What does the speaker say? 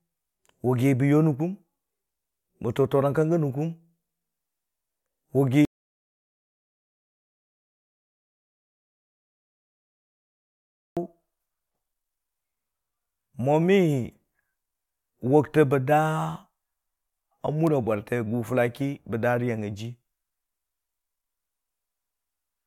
Wʊgi bə yo nən kum, bə too torang ka gən nən kʊm, wʊgi mwami wʊgte bə daa a mura bwarte gʊ fʊlla ki bə daa riita dii